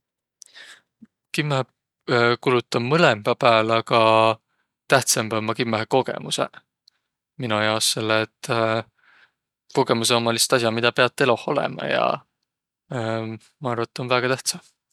Kimmähe kuluda mõlõmba pääle, aga tähtsämbäq ommaq kimmähe kogõmusõq mino jaos. Selle et kogõmusõq ommaq lihtsält as'aq, midä piät eloh olõma ja ma arva, et tuu on väega tähtsä.